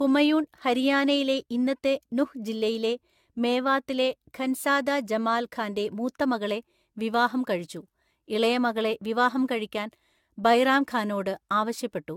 ഹുമയൂൺ ഹരിയാനയിലെ ഇന്നത്തെ നുഹ് ജില്ലയിലെ മേവാത്തിലെ ഖൻസാദ ജമാൽ ഖാന്റെ മൂത്ത മകളെ വിവാഹം കഴിച്ചു, ഇളയ മകളെ വിവാഹം കഴിക്കാൻ ബൈറാം ഖാനോട് ആവശ്യപ്പെട്ടു.